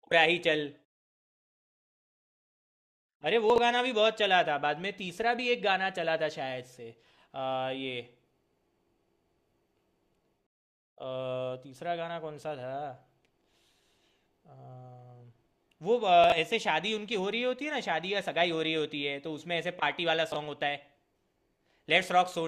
राही चल अरे वो गाना भी बहुत चला था बाद में तीसरा भी एक गाना चला था शायद से आ, ये आ, तीसरा गाना कौन सा था आ, वो आ, ऐसे शादी उनकी हो रही होती है ना शादी या सगाई हो रही होती है तो उसमें ऐसे पार्टी वाला सॉन्ग होता है लेट्स रॉक सोनी